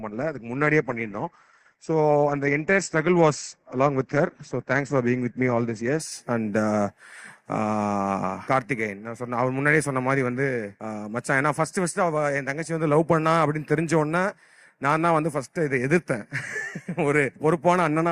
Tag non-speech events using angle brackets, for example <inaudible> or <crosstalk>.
பண்ணல அதுக்கு முன்னாடியே பண்ணியிருந்தோம் So, and the entire struggle was along with her. So, thanks for being with me all these years. And uh, Karthikeyan uh, நான் சொன்ன அவர் முன்னாடியே சொன்ன மாதிரி வந்து uh, மச்சான் ஏன்னா ஃபஸ்ட்டு ஃபஸ்ட்டு அவள் என் தங்கச்சி வந்து லவ் பண்ணா அப்படின்னு தெரிஞ்ச உடனே நான் தான் வந்து ஃபஸ்ட்டு இதை எதிர்த்தேன் <laughs> ஒரு பொறுப்பான அண்ணனா